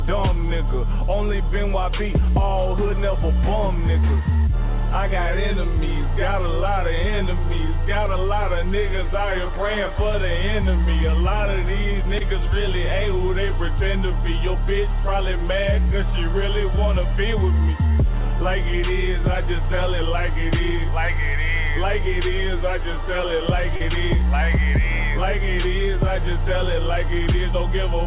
dumb nigga. Only been YB, all hood, never bum nigga. I got enemies, got a lot of enemies, got a lot of niggas out here praying for the enemy. A lot of these niggas really ain't who they pretend to be. Your bitch probably mad cause she really wanna be with me. Like it is, I just tell it like it is. Like it is. Like it is, I just tell it like it is. Like it is. Like it is, I just tell it like it is. Don't give a